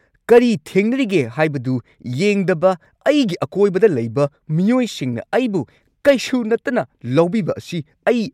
ꯀꯔꯤ ꯊꯦꯡꯅꯔꯤꯒꯦ ꯍꯥꯏꯕꯗꯨ ꯌꯦꯡꯗꯕ ꯑꯩꯒꯤ ꯑꯀꯣꯏꯕꯗ ꯂꯩꯕ ꯃꯤꯑꯣꯏꯁꯤꯡꯅ ꯑꯩꯕꯨ ꯀꯩꯁꯨ ꯅꯠꯇꯅ ꯂꯧꯕꯤꯕ ꯑꯁꯤ ꯑꯩ